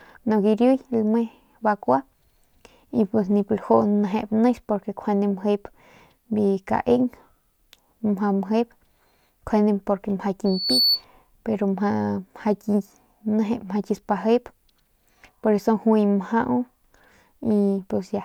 y garuy lame bakua y pus nip lajuu nejep nis porque njuande mjep biu kaeng mjau mjep njuande porque mjau ki mpi pero mjau ki nejep mjau ki spajep y poreso juay mjau pues ya